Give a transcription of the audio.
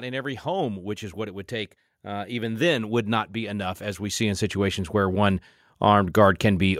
in every home, which is what it would take. Uh, even then, would not be enough, as we see in situations where one armed guard can be